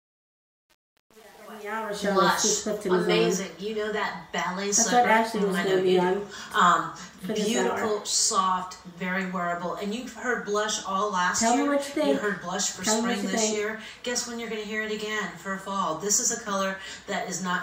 have left. I'm so happy that the, uh, the hour show Lush, is Amazing. You know that ballet slipper. That's what Ashley was oh, you do. Um, beautiful, soft, very wearable. And you've heard blush all last Tell year. Me what you, think. you heard blush for Tell spring this think. year. Guess when you're going to hear it again for fall? This is a color that is not